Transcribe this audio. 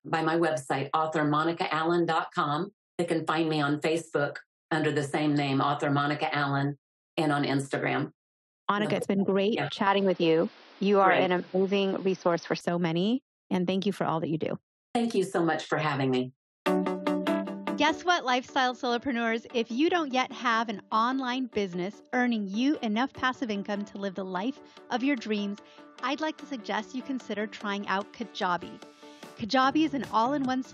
by my website, authormonicaallen.com. They can find me on Facebook under the same name, author Monica Allen, and on Instagram. Monica, it's been great yeah. chatting with you. You are great. an amazing resource for so many. And thank you for all that you do. Thank you so much for having me. Guess what, lifestyle solopreneurs? If you don't yet have an online business earning you enough passive income to live the life of your dreams, I'd like to suggest you consider trying out Kajabi. Kajabi is an all in one